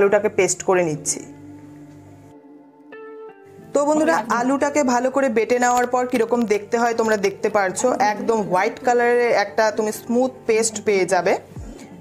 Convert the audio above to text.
আলুটাকে পেস্ট করে নিচ্ছি তো বন্ধুরা আলুটাকে ভালো করে বেটে নেওয়ার পর কীরকম দেখতে হয় তোমরা দেখতে পারছো একদম হোয়াইট কালারের একটা তুমি স্মুথ পেস্ট পেয়ে যাবে